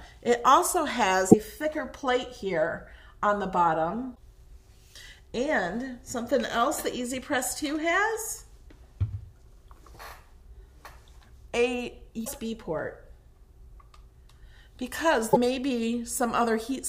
It also has a thicker plate here on the bottom. And something else the Easy Press 2 has, a USB port because may be some other heat